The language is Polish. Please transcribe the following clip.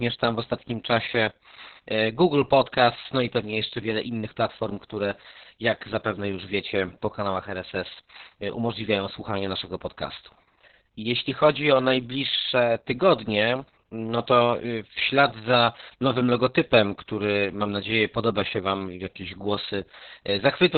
również tam w ostatnim czasie. E, Google Podcast, no i pewnie jeszcze wiele innych platform, które jak zapewne już wiecie po kanałach RSS e, umożliwiają słuchanie naszego podcastu. Jeśli chodzi o najbliższe tygodnie, no to y, w ślad za nowym logotypem, który mam nadzieję podoba się Wam, jakieś głosy e, zachwytu